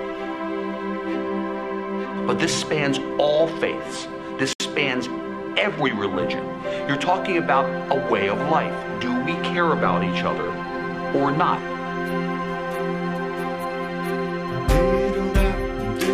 But this spans all faiths. This spans every religion. You're talking about a way of life. Do we care about each other or not?